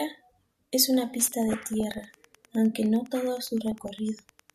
es una pista de tierra, aunque no en todo su recorrido.